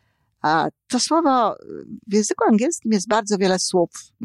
to słowo w języku angielskim jest bardzo wiele słów